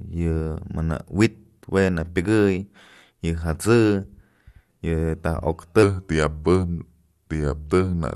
ye më nak wi'itë jue nak pyëkëy yë jat'së yë taj oktëjk tëdyap tëjk nak